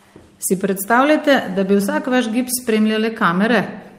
Si predstavljate, da bi vsak vaš gib spremljale kamere?